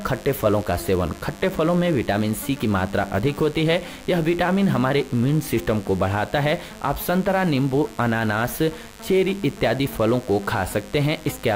खट्टे फलों का सेवन खट्टे फलों में विटामिन सी की मात्रा अधिक होती है यह विटामिन हमारे इम्यून सिस्टम को बढ़ाता है आप संतरा नींबू अनानास चेरी इत्यादि फलों को खा सकते हैं इसके